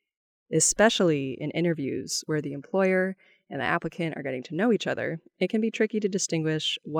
Especially in interviews where the employer and the applicant are getting to know each other, it can be tricky to distinguish what